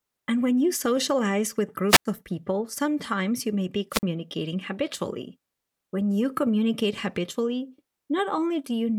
And when you socialize with groups of people, sometimes you may be communicating habitually. When you communicate habitually, not only do you